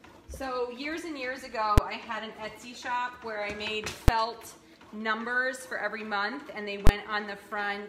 So years and years ago, I had an Etsy shop where I made felt numbers for every month and they went on the front